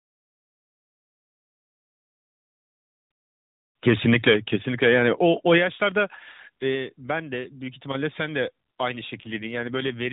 Kesinlikle, kesinlikle. Yani o o yaşlarda e, ben de büyük ihtimalle sen de aynı şekildeydin. Yani böyle